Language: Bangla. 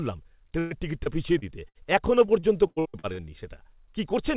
বললাম ট্রেনের টিকিটটা পিছিয়ে দিতে, এখনও পর্যন্ত করতে পারেননি সেটা, কি করছেন